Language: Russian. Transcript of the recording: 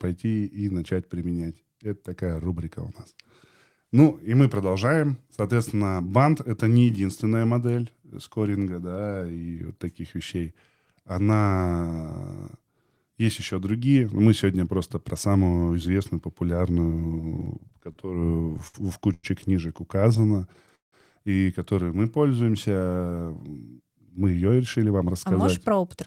пойти и начать применять. Это такая рубрика у нас. Ну, и мы продолжаем. Соответственно, бант — это не единственная модель скоринга, да, и вот таких вещей. Она... Есть еще другие. Мы сегодня просто про самую известную, популярную, которую в, в куче книжек указана, и которую мы пользуемся. Мы ее решили вам рассказать. А можешь про опыт